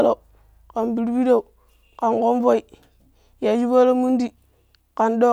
peleu ƙan pirpiɗou ƙan ƙomvoi. Yaaji para mundi ƙan ɗoƙ